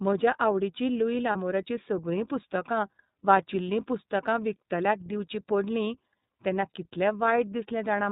म्हज्या आवडीचीं लुई लामोराचीं सगळीं पुस्तकां, वाचिल्लीं पुस्तकां विकतल्याक दिवचीं पडलीं तेन्ना कितलें वायट दिसलें जाणा